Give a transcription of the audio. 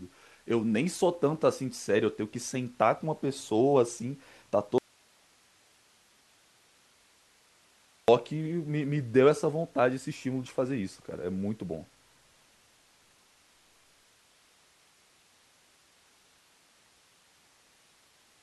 Eu nem sou tanto assim de série, eu tenho que sentar com uma pessoa assim, tá todo Loki me, me deu essa vontade, esse estímulo de fazer isso, cara. É muito bom.